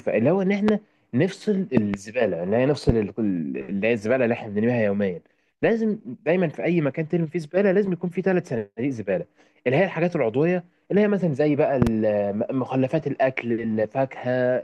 اللي هو ان احنا نفصل الزباله اللي هي نفصل ال- اللي هي الزباله اللي احنا بنرميها يوميا لازم دايما في اي مكان ترمي فيه زباله لازم يكون فيه ثلاث صناديق زباله اللي هي الحاجات العضويه اللي هي مثلا زي بقى ال- مخلفات الاكل الفاكهه